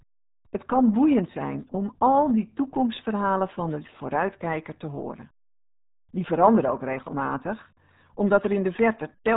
Het kan boeiend zijn om al die toekomstverhalen van de vooruitkijker te horen. Die veranderen ook regelmatig, omdat er in de verte